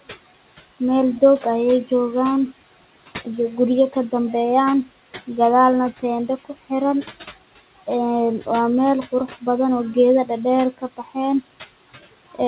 mel doog ah ayay jogan, guriyo kadambeyan gasdhal nah tendo kuxiran, wa mel quraxbadan oo geda derder kabexen,